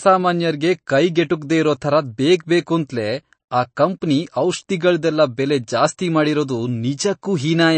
ಜನಸಾಮಾನ್ಯರ್ಗೆ ಕೈಗ್ ಎಟುಕ್ದೇ ಇರೋ ಥರ ಬೇಕ್ಬೇಕೂಂತ್ಲೇ ಆ ಕಂಪ್ನಿ ಔಷ್ಧಿಗಳ್ದೆಲ್ಲ ಬೆಲೆ ಜಾಸ್ತಿ ಮಾಡಿರೋದು ನಿಜಕ್ಕೂ ಹೀನಾಯ.